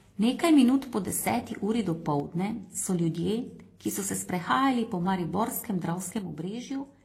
nekaj minut po deseti uri dopoldne, so ljudje, ki so se sprehajali po mariborskem dravskem obrežju,